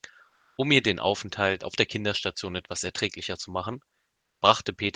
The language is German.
Um ihr den Aufenthalt auf der Kinderstation etwas erträglicher zu machen, brachte Peter